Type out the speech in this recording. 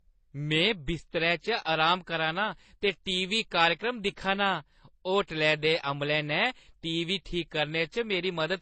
में बिस्तरै च अराम करा नां ते टी. वी. कार्यक्रम दिक्खा नां। होटलै दे अमले ने टी. वी. ठीक करने च मेरी मदद